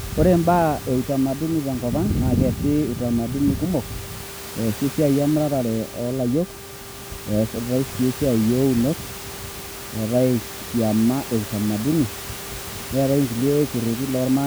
Ore imbaa eutamaduni tenkop ang',nakeesi utamaduni kumo. Eesi esiai emuratare olayiok, eesitai si esiai ounot, eetae kiama e utamaduni neetae ilkulie kerretin